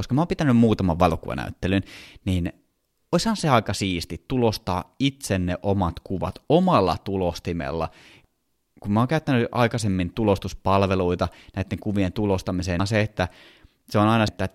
koska mä oon pitänyt muutaman valokuvanäyttelyn, niin oishan se aika siisti tulostaa itsenne omat kuvat omalla tulostimella. kun mä oon käyttänyt aikaisemmin tulostuspalveluita näiden kuvien tulostamiseen, se, että se on aina että